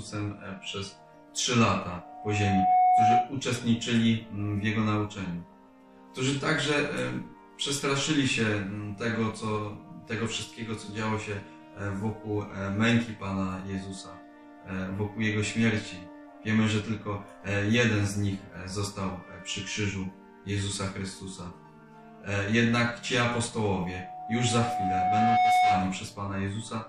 e, przez trzy lata po ziemi, którzy uczestniczyli mm, w Jego nauczeniu, którzy także e, przestraszyli się mm, tego, co, tego wszystkiego, co działo się wokół męki Pana Jezusa, wokół Jego śmierci, Wiemy, że tylko e, jeden z nich e, został e, przy krzyżu Jezusa Chrystusa. Jednak ci apostołowie już za chwilę będą posłani przez Pana Jezusa,